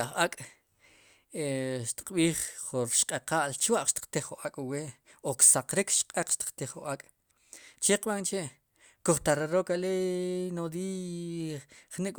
ak' xtiqb'iij jur xqeqaal chwa'q xtiq tij jun ak' wu wee o ksaqrik xq'eq tiq tiij jun ak' chee qb'an k'chi' kuj tararoook aleey nodiiy jnik'wu